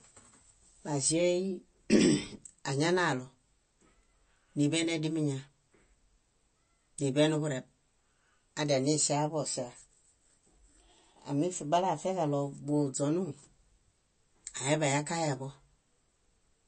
baĵiei, añanalo, níḃe nedimiña, níḃe niḃureb adianiŝaḃoŝaa. Ami- balaafiaġaɭobuźonu, aeḃayakaeġo.